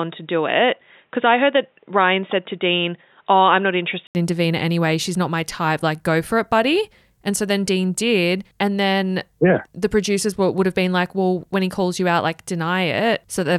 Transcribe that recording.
on to do it? Because I heard that Ryan said to Dean, Oh, I'm not interested in Davina anyway. She's not my type. Like, go for it, buddy. And so then Dean did. And then yeah. the producers were, would have been like, well, when he calls you out, like deny it. So they've